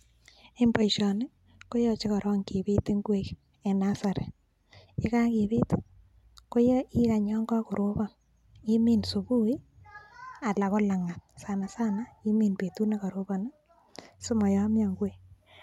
En boishonii koyoche korong kibiit ingwek en nursery yekakibiit ii ikany Yoon ka korobon imin subui ii alan ko langat sanasana imin betut nekorobon simoyomio ingwek